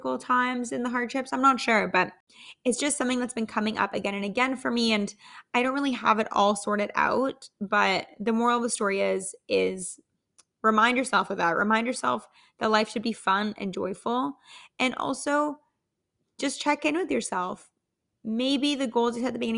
times and the hardships? I'm not sure, but it's just something that's been coming up again and again for me and I don't really have it all sorted out, but the moral of the story is is Remind yourself of that. Remind yourself that life should be fun and joyful. And also, just check in with yourself. Maybe the goals you set at the beginning